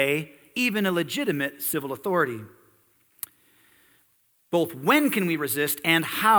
even a legitimate civil authority. Both when can we resist and how